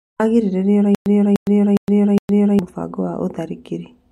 magĩrĩrĩrio raini-inĩ mũbango wa ũtharĩkĩri.